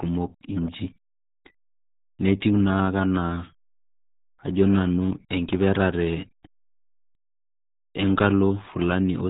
kumok inji. Netiu naake anaa enkiperare enkalo fulani